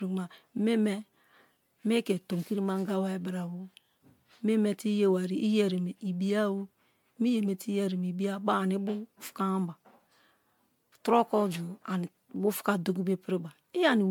kuma meme mie i ke tomikiri me anga wari bra-o meme te i yeri yeme ibiya-a o. Miye me te i yere yeme ibiya ba-a ani ibu̱ fukmaba trokogu ani bufuka doki̱ bo ipiriba i ani